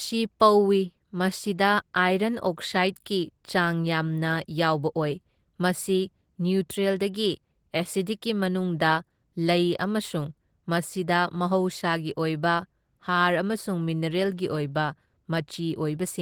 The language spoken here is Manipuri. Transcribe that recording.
ꯑꯁꯤ ꯄꯧꯢ, ꯃꯁꯤꯗ ꯑꯥꯏꯔꯟ ꯑꯣꯛꯁꯥꯏꯗꯀꯤ ꯆꯥꯡ ꯌꯥꯝꯅ ꯌꯥꯎꯕ ꯑꯣꯏ, ꯃꯁꯤ ꯅ꯭ꯌꯨꯇ꯭ꯔꯦꯜꯗꯒꯤ ꯑꯦꯁꯤꯗꯤꯛꯀꯤ ꯃꯅꯨꯡꯗ ꯂꯩ ꯑꯃꯁꯨꯡ ꯃꯁꯤꯗ ꯃꯍꯧꯁꯥꯒꯤ ꯑꯣꯏꯕ ꯍꯥꯔ ꯑꯃꯁꯨꯡ ꯃꯤꯅꯔꯦꯜꯒꯤ ꯑꯣꯏꯕ ꯃꯆꯤ ꯑꯣꯏꯕꯁꯤꯡ